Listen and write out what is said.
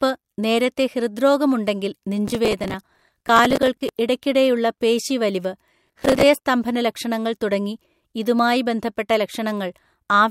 നേരത്തെ ഹൃദ്രോഗം ഉണ്ടെങ്കിൽ നെഞ്ചുവേദന, കാലുകൾക്ക് ഇടയ്ക്കിടെയുള്ള പേശിവലിവ്, ഹൃദയസ്തംഭനലക്ഷണങ്ങൾ തുടങ്ങി, ഇതുമായി ബന്ധപ്പെട്ട ലക്ഷണങ്ങൾ ആ